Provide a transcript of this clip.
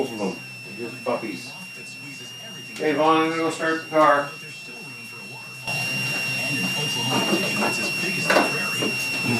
Both of them. Just puppies. Okay, Vaughn, I'm going to go start the car.